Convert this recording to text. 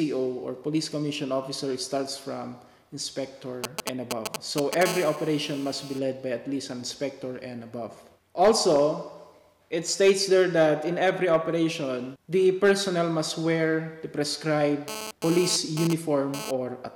PCO or Police Commission Officer it starts from inspector and above. So every operation must be led by at least an inspector and above. Also, it states there that in every operation, the personnel must wear the prescribed police uniform or